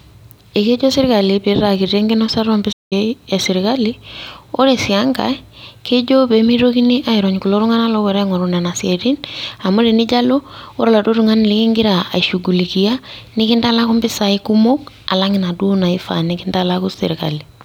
Ekejo sirkali peeitaa kiti enkinasata oo mpesai esirkali ore sii enkae kejo pee meitokini airony kulo tung'anak lopoito aing'oru isiatin amu tinijio alo ore ele tung'anak linkira aishugulikiya nikintalaku impisai kumok alang inaduo naifaa nikintalaku sirkali.